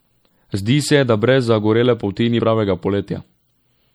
Zdi se, da brez zagorele polti ni pravega poletja.